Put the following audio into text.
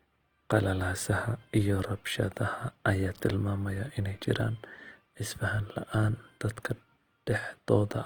Qalalaasaha iyo rabshadaha ayaa tilmaamaya inay jiraan isfaham la'aan dadka dhexdooda